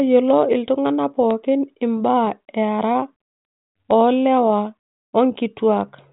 Intayiolo iltung'anak pooki imbaa eara oolewa o nkituak